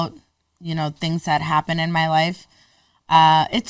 you know, things that happen in my life. Uh, it's